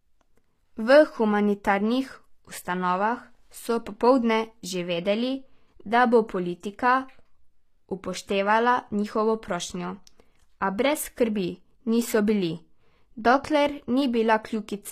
V humanitarnih ustanovah so popoldne že vedeli, da bo politika upoštevala njihovo prošnjo, a brez skrbi niso bili, dokler ni bila kljukica